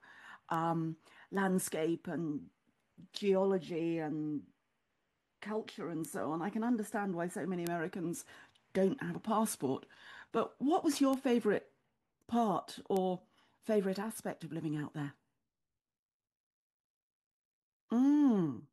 um, landscape and geology and culture and so on. I can understand why so many Americans don't have a passport. But what was your favorite part or favorite aspect of living out there? Mm.